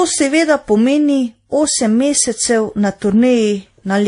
seveda pomeni osem mesecev na turneji na